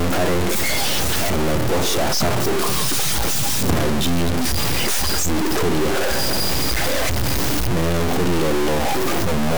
enkare enaiposha sapuk naji victoria neaku lolo omon